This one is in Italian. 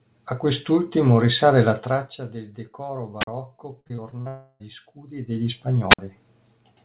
A quest'ultimo risale la traccia del decoro barocco che ornava gli scudi degli spagnoli.